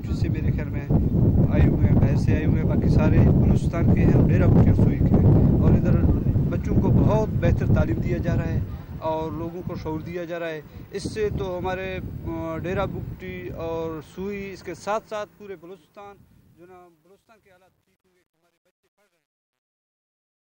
کچھ سے میرے خیال میں آئے ہوئے ہیں پیر سے آئے ہوئے ہیں باقی سارے بلوچستان کے ہیں اور ڈیرا بکٹی اور سوئی کے ہیں اور ادھر بچوں کو بہت بہتر تعلیم دیا جا رہا ہے اور لوگوں کو شعور دیا جا رہا ہے اس سے تو ہمارے ڈیرا بگٹی اور سوئی اس کے ساتھ ساتھ پورے بلوچستان جو نا بلوچستان کے حالات ٹھیک ہوں گے کہ ہمارے بچے پڑھ رہے ہیں ہمارے بکٹیوں کے